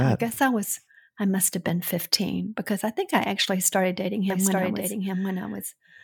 bet. I guess I was, I must have been 15 because I think I actually started dating him when I was